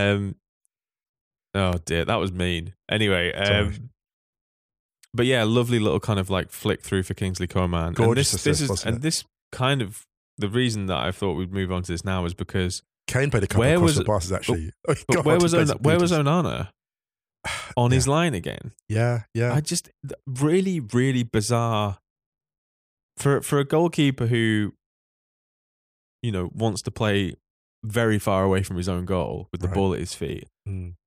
um, oh dear, that was mean. Anyway, um, but yeah, lovely little kind of like flick through for Kingsley Coman. Gorgeous and this, assist, this is, and it? this kind of the reason that I thought we'd move on to this now is because Kane played a couple where of was, passes actually. But, oh, but where was where was Onana? on yeah. his line again. Yeah, yeah. I just really, really bizarre for for a goalkeeper who, you know, wants to play very far away from his own goal with the right. ball at his feet. Mm.